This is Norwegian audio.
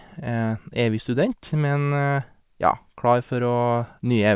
Er evig student, men, ja, klar for å nye